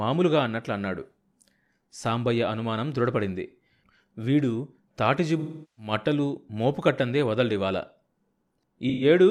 మామూలుగా అన్నట్లు అన్నాడు సాంబయ్య అనుమానం దృఢపడింది వీడు తాటిజిబులు మట్టలు మోపుకట్టందే వదలడివాల ఏడు